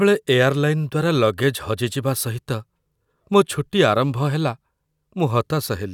Airline ଦ୍ୱାରା luggage ହଜିଯିବା ସହିତ ମୋ ଛୁଟି ଆରମ୍ଭ ହେଲା, ମୁଁ ହତାଶ ହେଲି।